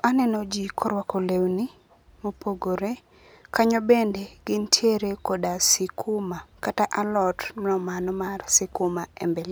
aneno ji korwako lewni mopogore, kanyo bende gintiere koda sikuma kata alot mar mano mar sikuma e mbele